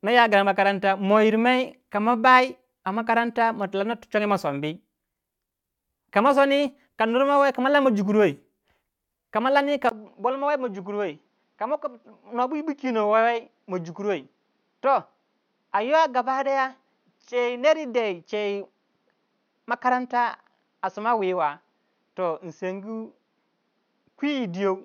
no ya grani makarantawai moh yi mei ka ma bai matilano chongoyou tima sonbui. ka ma soni ka nurmo wai kana ma jukur wei. koma lani ka bolmo wei ma jukur wei, ha makaranat nobu bu kino wei ma jukur wei toh a yua makaranat che makaranta a soma whi wa toh in sengu kwi wu diyow